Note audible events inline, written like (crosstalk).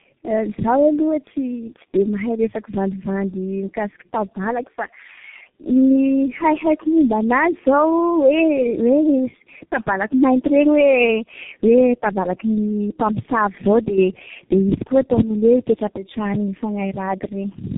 (hesitation) Zaho aloha tsy- tsy de mahay resaky vandivandy mikasiky tabalaky. Fa ny haihaiko momba anazy zao hoe- hoe s- tabalaky mainty regny hoe - hoe tabalaky gny mpamosavy zao de- de izy koa ataon’olo hoe ipetrapetrahan’ny fagnahy raty regny.